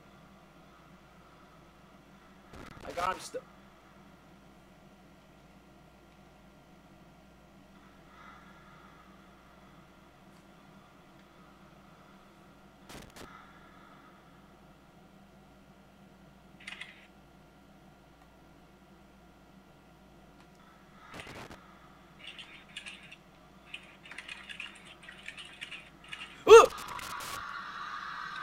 Like I'm still